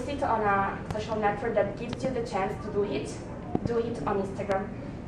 it on a social network that gives you the chance to do it. Do it on Instagram.